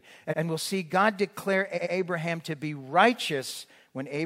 and we'll see God declare Abraham to be righteous when